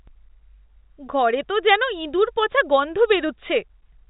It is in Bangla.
ঘরে তো যেন ইঁদুর পচা গন্ধ বেরুচ্ছে।